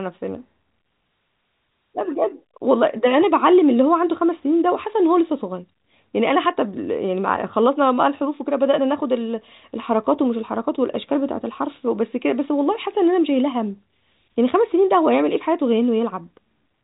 نفسنا لا بجد والله ده انا بعلم اللي هو عنده خمس سنين ده وحاسه ان هو لسه صغير يعني انا حتى بال- يعني مع خلصنا بقى الحروف وكده بدأنا ناخد ال- الحركات ومش الحركات والاشكال بتاعه الحرف وبس كده بس والله حاسه ان انا مش شايله هم يعني خمس سنين ده هو هيعمل ايه في حياته غير انه يلعب